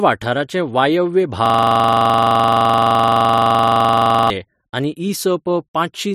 वाठाराचे वायव्य भाग आयले आनी इ.स.प.पांचशी